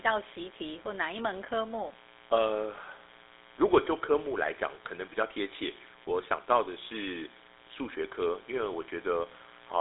道习题，或哪一门科目？呃，如果就科目来讲，可能比较贴切。我想到的是数学科，因为我觉得，好，